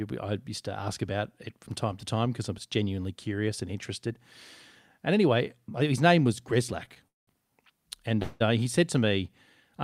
I used to ask about it from time to time because I was genuinely curious and interested. And anyway, his name was Greslak. And uh, he said to me,